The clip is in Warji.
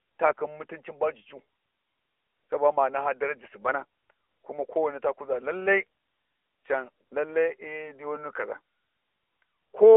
ta khin mutuncin ba juju ta ba ma naha daraji subana, kuma kowini ta kuʒa lalle can lalle hyi diyuni ni kaʒa, ko